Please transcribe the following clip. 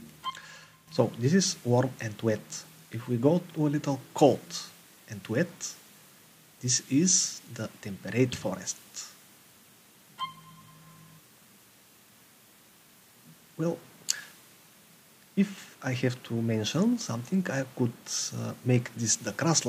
So this is warm and wet. If we go to a little cold and wet, this is the temperate forest. Well, if I have to mention something, I could uh, make this the grassland